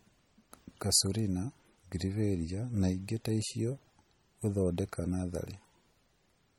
Casuarina, Grevillea na ingĩ ta icio . Gũthondeka natharĩ